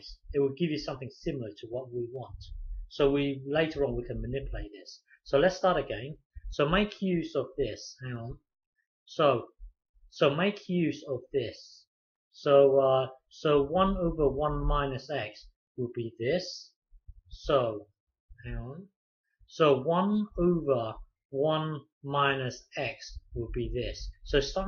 it will give you something similar to what we want. So we later on we can manipulate this. So let's start again. So make use of this. Hang on. So so make use of this. So uh, so one over one minus x will be this. So hang on. So one over 1 minus x will be this. So start